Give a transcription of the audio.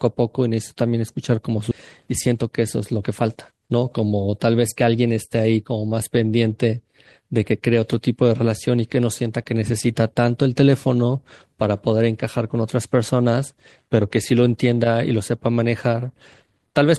a poco y necesita también escuchar como sus Y siento que eso es lo que falta, ¿no? Como tal vez que alguien esté ahí como más pendiente de que cree otro tipo de relación y que no sienta que necesita tanto el teléfono para poder encajar con otras personas, pero que sí lo entienda y lo sepa manejar. Tal vez